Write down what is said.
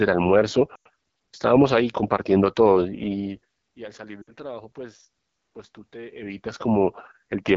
del almuerzo. Estábamos ahí compartiendo todo y, y al salir del trabajo, pues, pues tú te evitas como el